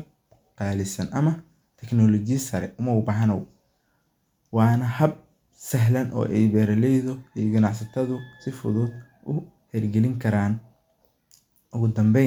casriyesan ama technology a sara uma bahna hab si sahlan oo bera leydu si fuduud u xera galin karan ugu danben